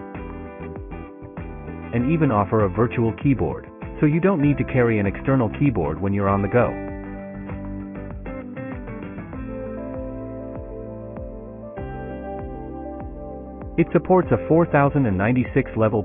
and even offer a virtual keyboard, so you don't need to carry an external keyboard when you're on the go. It supports a 4096 level